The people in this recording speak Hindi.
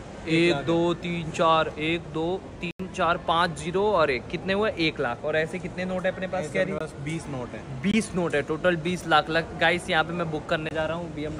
एक दो तीन चार एक दो तीन चार पाँच जीरो और एक कितने हुए एक लाख और ऐसे कितने नोट है अपने पास कैरी बीस नोट है बीस नोट है टोटल बीस लाख लाख गाइस यहाँ पे मैं बुक करने जा रहा हूँ बी